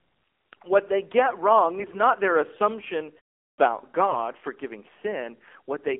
what they get wrong is not their assumption about God forgiving sin. What they